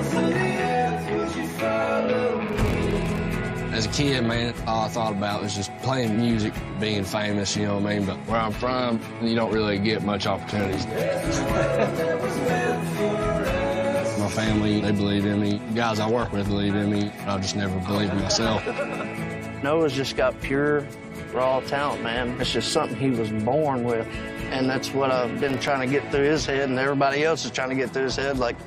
As a kid, man, all I thought about was just playing music, being famous, you know what I mean? But where I'm from, you don't really get much opportunities. My family, they believe in me. The guys I work with believe in me. i just never believed in myself. Noah's just got pure, raw talent, man. It's just something he was born with. And that's what I've been trying to get through his head, and everybody else is trying to get through his head, like,